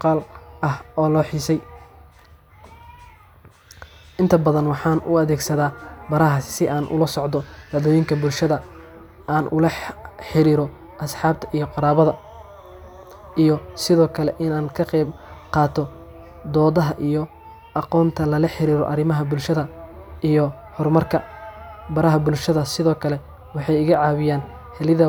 ah oo loo xiisey. Inta badan waxaan u adeegsadaa baraha si aan ula socdo dadweynka bulshada, aan ula xiriiro asxaabta iyo qoraalada, iyo sidoo kale in aan ka qeyb qaato doodaha iyo aqoonta lala xiriira arrimaha bulshada iyo xormarka. Baraha bulshada sidoo kale waxay iga caawiyeen helida